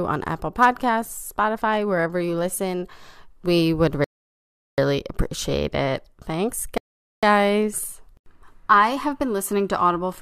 on Apple Podcasts, Spotify, wherever you listen, we would really appreciate it. Thanks, guys. I have been listening to Audible for